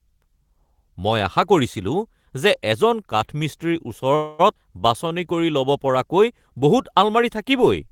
মই আশা কৰিছিলোঁ যে এজন কাঠমিস্ত্ৰীৰ ওচৰত বাছনি কৰি ল'ব পৰাকৈ বহুত আলমাৰী থাকিবই।